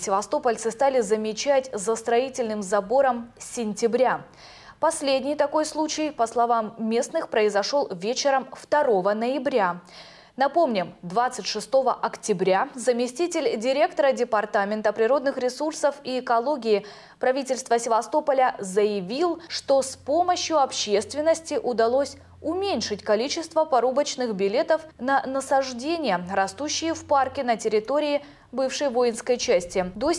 севастопольцы стали замечать за строительным забором с сентября – Последний такой случай, по словам местных, произошел вечером 2 ноября. Напомним, 26 октября заместитель директора Департамента природных ресурсов и экологии правительства Севастополя заявил, что с помощью общественности удалось уменьшить количество порубочных билетов на насаждения, растущие в парке на территории бывшей воинской части, до